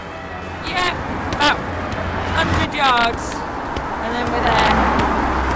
yards and then we're there.